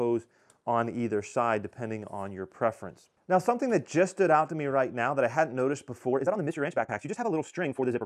hose on either side, depending on your preference. Now, something that just stood out to me right now that I hadn't noticed before is that on the Mystery Ranch backpacks, you just have a little string for the zipper